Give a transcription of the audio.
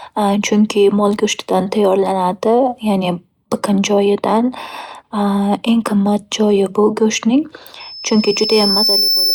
chunki mol go'shtidan tayyorlanadi ya'ni biqin joyidan. Eng qimmat joyi bu go'shtning. Chunki judayam mazali bo'lib